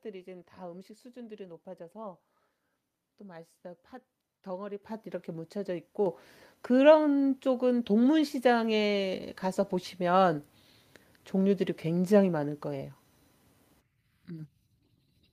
이제 다 음식 수준들이 높아져서 또 맛있어요. 팥 덩어리 팥 이렇게 묻혀져 있고 그런 쪽은 동문시장에 가서 보시면 종류들이 굉장히 많을 거예요.